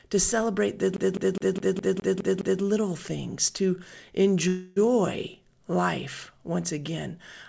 to celebrate the little things, to enjoy life once again.